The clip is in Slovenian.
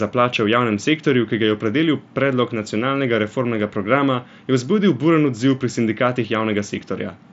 za plače v javnem sektorju, ki ga je opredelil predlog nacionalnega reformnega programa, je vzbudil buren odziv pri sindikatih javnega sektorja.